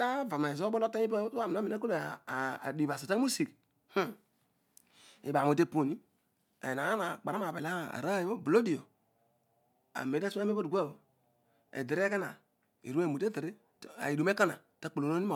tava nezo obol oteny bapa pa ani wani nakool adiabh asia taghisigh ibaghano bho tepu ni anen olo ta ima nen opodikiiabho ediarooy ekuno erue enute tetere edun ekoma tagbunu nei